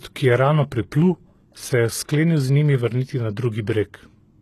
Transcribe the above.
ki je ravno priplul, se je sklenil z njim vrniti na drugi breg.